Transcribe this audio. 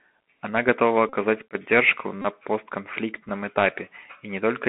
Она готова оказать поддержку на постконфликтном этапе, и не только